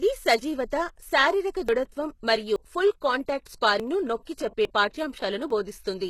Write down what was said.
సజీవత, శారీరక దృఢత్వం మరియు ఫుల్ కాంటాక్ట్ స్పారింగ్ను నొక్కి చెప్పే పాఠ్యాంశాలను బోధిస్తుంది.